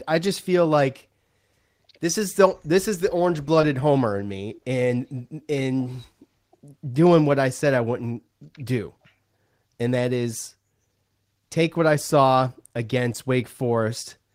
I just feel like this is the this is the orange blooded Homer in me, and and doing what I said I wouldn't do, and that is take what I saw against Wake Forest